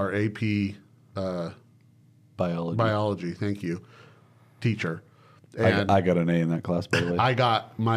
our AP uh, biology. Biology, thank you, teacher. And I, I got an A in that class, by the way. I got my